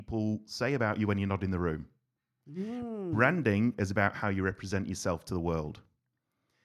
people say about you when you're not in the room. Mm. Branding is about how you represent yourself to the world.